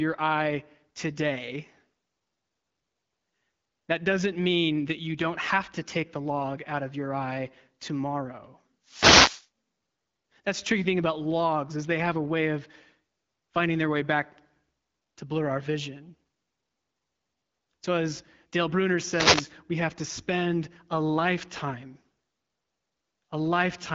your eye today. That doesn't mean that you don't have to take the log out of your eye tomorrow. That's the tricky thing about logs is they have a way of finding their way back to blur our vision. So as Dale Bruner says, we have to spend a lifetime, a lifetime